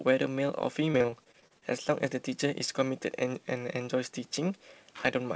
whether male or female as long as the teacher is committed and and enjoys teaching I don't